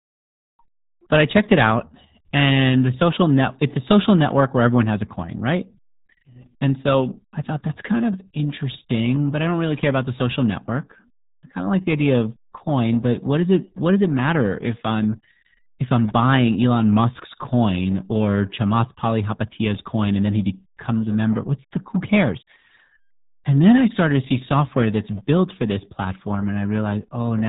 but I checked it out, and the social net it's a social network where everyone has a coin, right? Mm-hmm. And so I thought that's kind of interesting, but I don't really care about the social network kind of like the idea of coin, but what does it what does it matter if I'm if I'm buying Elon Musk's coin or Chamath Palihapitiya's coin and then he becomes a member? What's the who cares? And then I started to see software that's built for this platform and I realized, oh, now